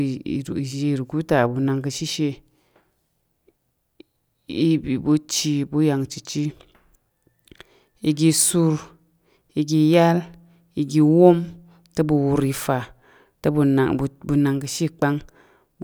izhe irugu ta ɓu nak ka̱ shishe. Ɓu ci, ɓu yang ncici, iga sur, iga yal, iga wom te ɓu wur ifa, te ɓu nak ɓu nak ka̱ she ìkpang ɓu